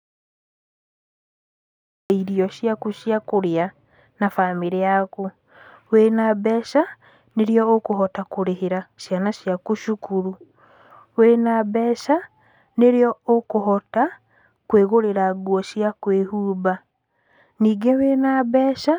irio ciaku cia kũrĩa, na bamĩrĩ yaku, wĩna mbeca, nĩrĩo ũkũhota kũrĩhĩra ciana ciaku cukuru. Wĩna mbeca, nĩrĩo ũkũhota kwĩgũrĩra nguo ciaku cia kwĩhumba. Ningĩ wĩna mbeca,